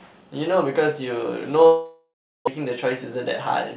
you know because you know making the choice isn't that hard